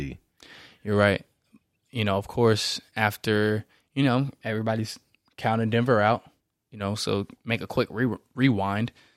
AD. You're right. You know, of course, after, you know, everybody's counting Denver out, you know, so make a quick re- rewind.